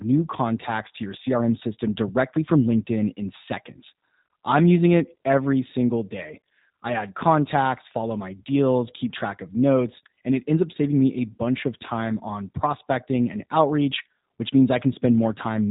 new contacts to your CRM system directly from LinkedIn in seconds. I'm using it every single day. I add contacts, follow my deals, keep track of notes, and it ends up saving me a bunch of time on prospecting and outreach, which means I can spend more time